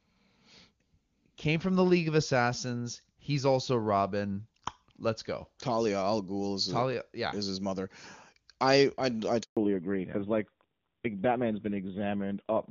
Came from the League of Assassins. He's also Robin. Let's go. Talia Al Ghul is Talia, a, yeah. is his mother. I I, I totally agree because yeah. like Batman's been examined up,